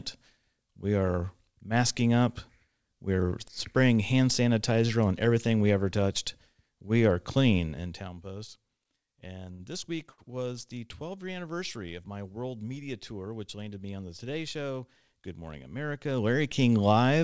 We are masking up. We're spraying hand sanitizer on everything we ever touched. We are clean in Town Post. And this week was the 12 year anniversary of my world media tour, which landed me on the Today Show, Good Morning America, Larry King Live,